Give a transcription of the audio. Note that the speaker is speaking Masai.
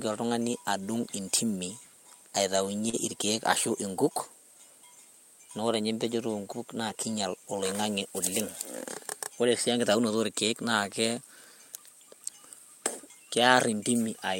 oltung'ani adung intimi aitaunyie irkeek ashu inkuk nore inye impejoto onkuk naa kinyial oloing'ang'e oleng ore sii enkitaunoto orkeek naake kearr intimi